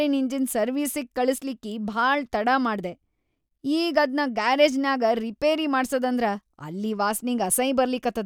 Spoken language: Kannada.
ಇಂಜಿನ್ ಸರ್ವೀಸಿಗ್‌ ಕಳಸ್ಲಿಕ್ಕಿ ಭಾಳ ತಡಾ ಮಾಡ್ದೆ, ಈಗ್ ಅದ್ನ ಗ್ಯಾರೇಜ್ನ್ಯಾಗ್ ರಿಪೇರಿ ಮಾಡ್ಸದಂದ್ರ‌ ಅಲ್ಲಿ ವಾಸ್ನಿಗ್ ಅಸೈ ಬರ್ಲಿಕತ್ತದ.